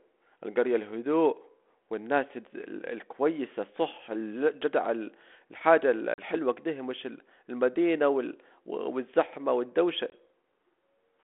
الجرية يا واد عمي، الهدوء والناس الكويسة الصح الجدعة الحاجة الحلوة اكده مش المدينة الزحمة والدوشة